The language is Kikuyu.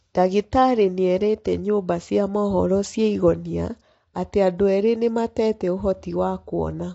Dagĩ tarĩ nĩ erĩ te nyũmba cĩ a mohoro cĩ a Igonia atĩ adũ erĩ nĩ matete ũhoti wa kuona